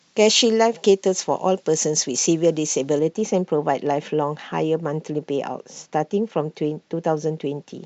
CareShield life caters for all persons with severe disabilities and provides lifelong higher monthly payouts starting from twin two thousand twenty